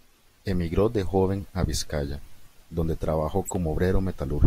Emigró de joven a Vizcaya, dónde trabajó como obrero metalúrgico.